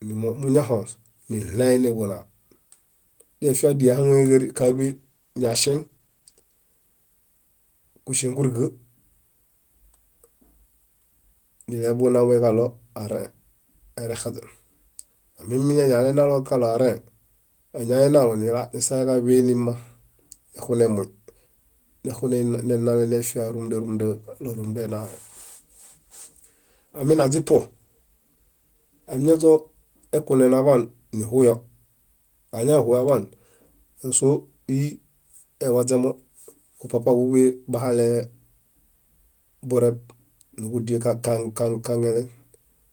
muñahõs niźaniɭeen niḃunaa. Defiabi ahaŋuġaḃee yaŝeŋ kuŝeŋ kúriga nileḃunaue kaɭo arẽe; eerexaźen amiñani aleenalo kaɭo arẽee, añaenalo nisae káḃe nimma nexunemui, nexunanale nefia rumunda rumunda enale. Aminaźipuo, amiñaźoekunen aḃaan nihuyo añahuaḃan, kásoo yí yewaźemo kupapa ġúḃe bahale bureb níġudiel kaŋelen,